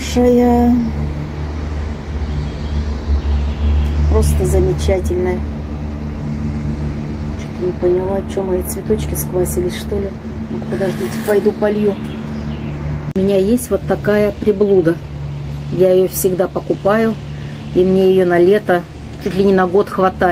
хорошая просто замечательная. Что-то не поняла, что мои цветочки сквасились, что ли? Ну, подождите, пойду полью. У меня есть вот такая приблуда. Я ее всегда покупаю, и мне ее на лето чуть ли не на год хватает.